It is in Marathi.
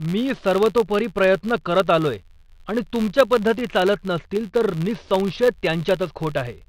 मी सर्वतोपरी प्रयत्न करत आलोय, आणि तुमच्या पद्धती चालत नसतील तर निहिसंशय त्यांच्यातच खोट आहे.